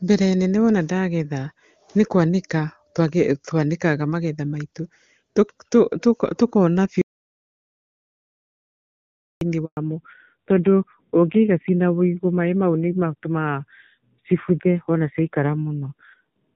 Mbere nene wona ndagetha, nĩ kwanĩka twanĩkaga magetha maitũ. Tũkona biũ thĩiniĩ wamo. Tondũ ũngĩiga ciĩna wĩigũ, maĩ mau nĩ matũmaga cibuthe wona ciakara mũno.